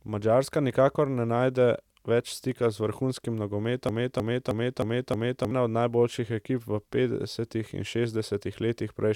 Madžarska nikakor ne najde več stika z vrhunskim nogometom, ena od najboljših ekip v petdesetih in šestdesetih letih